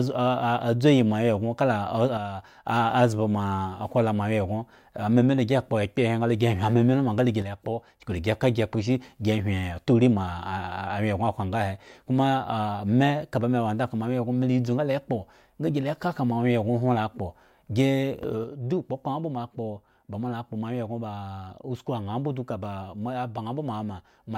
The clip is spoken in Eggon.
adzuayi moawyen egŋo kala azbo moakola moawyen egŋo ama milo gi kpo ekpe helo nga gi hyen ama milo ma nga la ekpo chuku da gi ka gi kposhi? Chuku dagi ka gi hyen otaori moa wyen egŋo akwanga ahe, koma ah me ka ba me wo andakhpo moawyen egŋo me dzu nga mela ekpo nga gi la kaeka moawyen egŋo hwon la kpo gi do kpokpo ŋha mbo mo akpo ba moala kpo moawyen egŋo ba usku ŋha mbo duka ba eba ŋha mbo moawoma